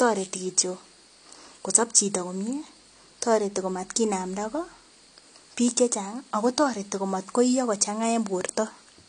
toreti kityo kosop chito komie, toreti komatkinamdago, piik che chang ii, akotoreti ko mat koiyo kochanga en borta.